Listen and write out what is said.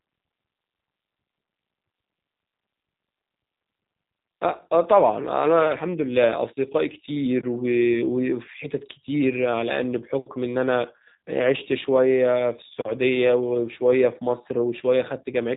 اه آه طبعا انا الحمد لله اصدقائي كتير و- و- وفي حتت كتير على ان بحكم ان انا عشت شويه في السعوديه وشويه في مصر وشويه خدت جامعتي